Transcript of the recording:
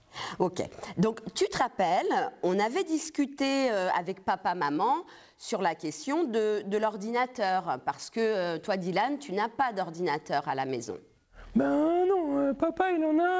Ok. Donc, tu te rappelles, on avait discuté euh, avec papa-maman sur la question de, l'ordinateur, parce que euh, toi, Dylan, tu n'as pas d'ordinateur à la maison. Ben non, euh, papa il en a